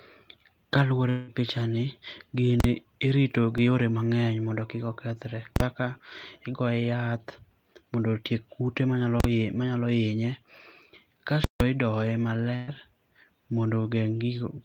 Ka luore picha ni gini irito gi yore ma ngeny mondo kik okethre kaka igoye yath mondo otiek kute ma nyalo hinye kasto i doye maler mondo ogeng gigo